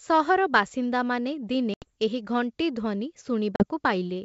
ସହର ବାସିନ୍ଦାମାନେ ଦିନେ ଏହି ଘଂଟି ଧ୍ୱନି ଶୁଣିବାକୁ ପାଇଲେ ।